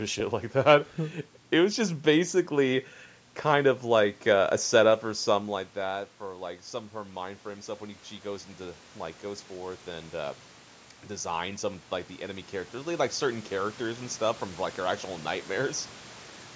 of shit like that. it was just basically kind of like uh, a setup or something like that for like some of her mind frame stuff when he, she goes into like goes forth and uh, design some like the enemy characters, they like certain characters and stuff from like her actual nightmares,